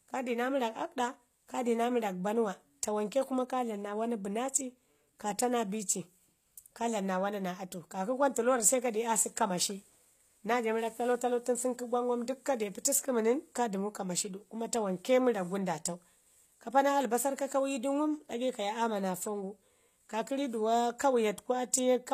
ka dina mərrak bannwa, kadina mərrak aakkɗa tawanke kuma ka dlam naa wanna bənnaci ka taa naa bici ka dlam naa wanna naa atu. Kaki controller sai ka de aasək ka maashi naa jaa mərrak talotalo tunu sanu kə gwongon dək ka dew putuəku mu nən ka dəmu ka maashidu kuma tawarki mərrakgu nda taau. Ka paa naa albasan ka kauyudu ngum dagi kwaya aama na foongu. kakə rriduwa kanya fuku atuye ka